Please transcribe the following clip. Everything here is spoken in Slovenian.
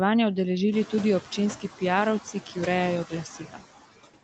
udeležili tudi občinski piarovci, ki urejajo glasila?